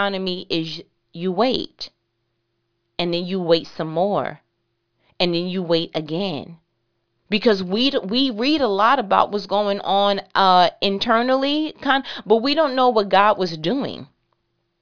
economy is you wait, and then you wait some more, and then you wait again because we we read a lot about what's going on uh, internally, kind, but we don't know what God was doing.